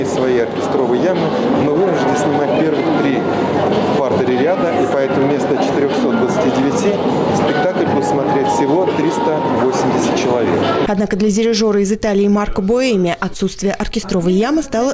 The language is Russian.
своей оркестровой ямы, мы вынуждены снимать 380 человек. Однако для дирижера из Италии Марко Боэми отсутствие оркестровой ямы стало